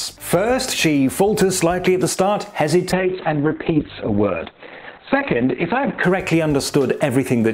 First, she falters slightly at the start, hesitates, and repeats a word. Second, if I've correctly understood everything that